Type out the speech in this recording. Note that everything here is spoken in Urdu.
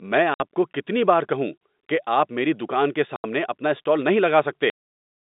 میں آپ کو کتنی بار کہوں کہ آپ میری دکان کے سامنے اپنا اسٹال نہیں لگا سکتے؟